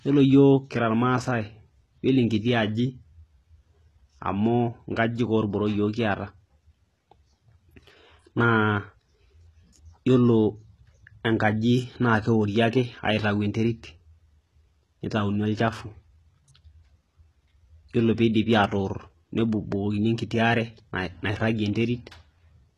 Iyiolo iyiok kira ilmaasai, iyiolo enkiti aji, amu nkajijik olboro iyiok kiata, naa iyolo enkaji naa keori ake aitayu enderit neitayuni olchafu. Iyiolo pee eidipi aator nebukbukokini enkiti are nairagie enderit,